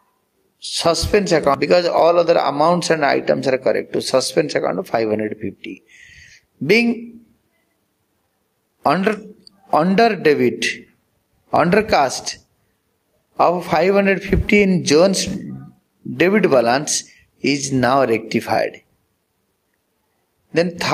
suspense account because all other amounts and items are correct to suspense account of 550 being under under debit under cast of 550 in Jones debit balance is now rectified. Then